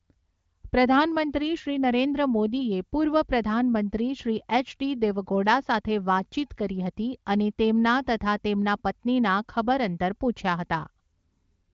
પ્રધાનમંત્રી શ્રી નરેન્દ્ર મોદીએ પૂર્વ પ્રધાનમંત્રી શ્રી એચ ડી દેવગૌડા સાથે વાતચીત કરી હતી અને તેમના તથા તેમનાં પત્નીના ખબરઅંતર પૂછ્યા હતા.